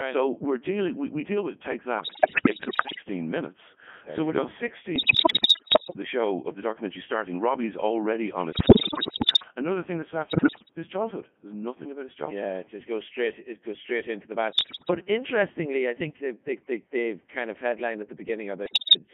So we're dealing we, we deal with take that in the space of 16 minutes. There so within go. 16 minutes, of the show, of the documentary starting, Robbie's already on a solo career. Another thing that's left out is his childhood. There's nothing about his childhood. Yeah, it just goes straight. It goes straight into the band. But interestingly, I think they've, they, they have kind of headline at the beginning or the, the